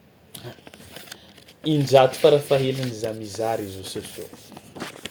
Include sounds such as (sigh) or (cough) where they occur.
(noise) Injato farafahaheliny za mizaha réseaux sociaux. (noise)